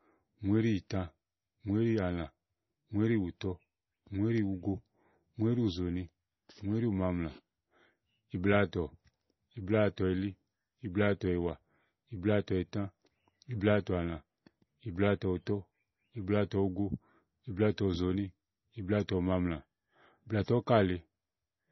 ìŋúéɖììtã, ìŋúéɖìàlã, ìŋúéɖìùtɔ, ìŋúéɖìugo, ìŋúéɖìùzòòni, ìŋúéɖìùmaamlà, ìŋúéɖìúkàli, ìblatɔ, ìblatɔ̀ìli, ìblatɔ̀ìwà, ìblatɔ̀ìtã, ìblatɔ̀àlã, ìblatɔ̀ùtɔ, ìblatɔ̀ugo, ìblatɔ̀ùzòòni, ìblatɔ̀ùmaamlà, ìblatɔ̀úkàli,